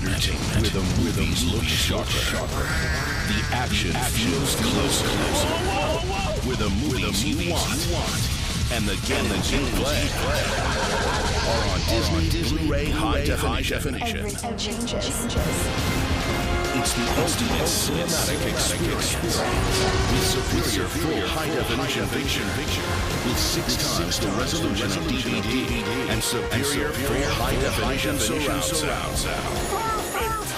entertainment where the movies look sharper. The action feels closer. Whoa, whoa, whoa. Where the movies you want and the games you play are on Disney Blu ray High Definition. Everything changes. It's the ultimate cinematic experience. With superior full high-definition picture. With six times the resolution of DVD and superior full high-definition surround sound. Perfect!